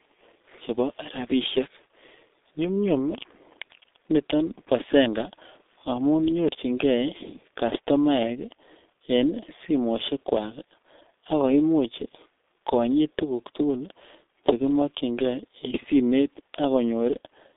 chebo rapisiek. Nyumnyum niton bo zenka amun nyorchinge kastomaek en simoisiek kwak ak koimuch konyit tuguk tugul chekimakyinge en simet ak konyor